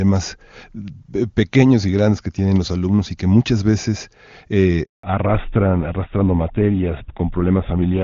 problemas eh, pequeños y grandes que tienen los alumnos y que muchas veces eh, arrastran arrastrando materias con problemas familiares